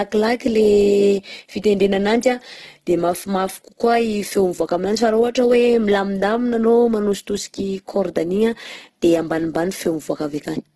malakilaky le fitendrena ananjy de mafimafy kokoa i feo mivoaka aminanjy fa raha ohatra hoe milamindamina anao manositosiky corde an'igny de ambanimbany feo mivoaka avy akagny.